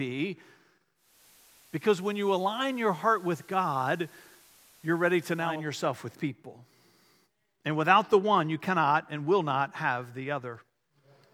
be. Because when you align your heart with God, you're ready to now align yourself with people. And without the one, you cannot and will not have the other.